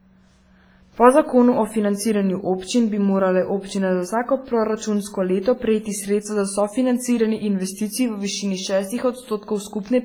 Po zakonu o financiranju občin bi morale občine za vsako proračunsko leto prejeti sredstva za sofinanciranje investicij v višini šestih odstotkov skupne